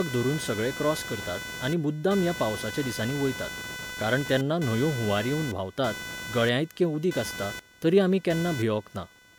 धरून सगळे क्रॉस करतात आनी मुद्दाम ह्या पावसाच्या दिसांनी वयतात. कारण तेन्ना न्हंयो हुंवार येवन व्हांवतात, गळ्याइतकें उदीक आसता, तरी आमी केन्ना भियोंक ना,